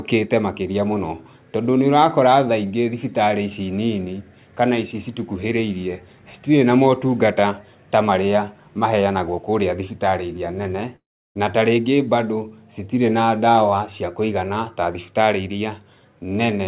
ndandũkĩte makĩria mũno tondũ nĩ ũrakora tha ingĩ thibitarĩ ici nini, kana ici citukuhĩrĩirie citirĩ na maũtungata ta marĩa maheanagwo kũu kũrĩa thibitarĩ iria nene na tarĩngĩ bado citirĩ na ndawa cia kũigana, ta thibitarĩ iria nene.